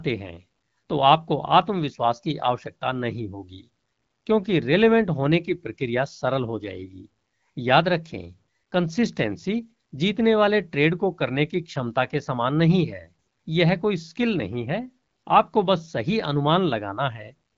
हैं तो आपको आत्मविश्वास की आवश्यकता नहीं होगी क्योंकि रेलेवेंट होने की प्रक्रिया सरल हो जाएगी याद रखें कंसिस्टेंसी जीतने वाले ट्रेड को करने की क्षमता के समान नहीं है यह कोई स्किल नहीं है आपको बस सही अनुमान लगाना है